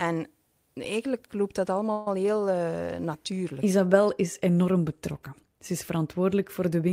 En eigenlijk loopt dat allemaal heel eh, natuurlijk. Isabel is enorm betrokken. Ze is verantwoordelijk voor de